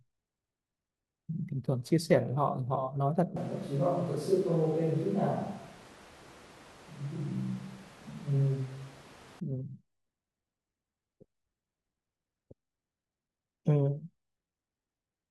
thỉnh thoảng chia sẻ với họ họ nói thật thậm chí họ thật sự không ok một chút nào ừ. Ừ. Ừ. Ừ.